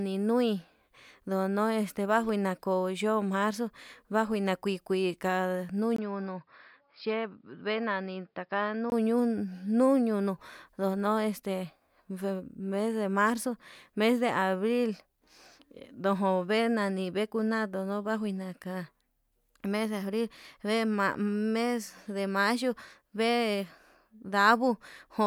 nui ndono este vajuina ko yo'ó marzo vanjuina kui kuika, nuu ñunu xhevana takanini taka ñunuu nu ñunu ndono este mes de marzo, mes de abril ndojo vee nani vee kunaju vee najina ka mes e abril ma mes de mayo vee ndabuu